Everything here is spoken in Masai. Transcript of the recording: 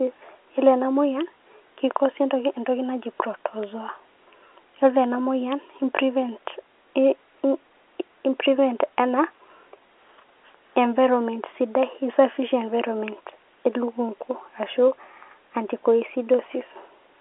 Yiolo enamoyian ki cause entoki naji protozoa. Ore ena moyian i prevent enaa environment sidai. Isafisha environment elukunku ashu anti cosidioisis.